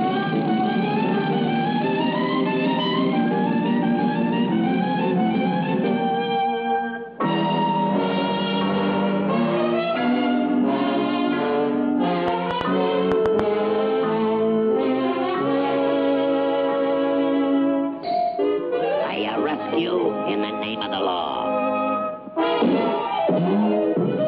rescue in the name of the law.